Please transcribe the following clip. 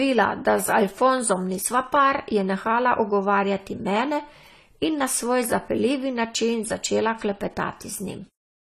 da z Alfonsom nisva par, je nehala ogovarjati mene in na svoj zapeljivi način začela klepetati z njim.